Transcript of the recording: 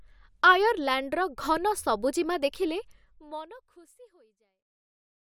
ଆୟର୍ଲାଣ୍ଡର ଘନ ସବୁଜିମା ଦେଖିଲେ ମନ ଖୁସି ହୋଇଯାଏ।